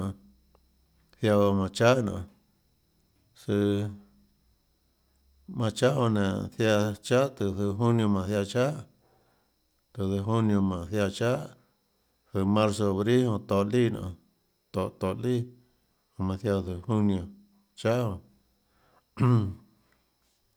zaiå bahâ manã chahà nonê søâ manã chahà jonã nénå ziaã chahà tùhå zøhå junio manã ziaã chahà tùhå zøhå junio manã ziaã chahàzøhå marzo abril jonã tohå lià nonê tohå tohå lià jonã manã zaiã zøhå junio chahà jonã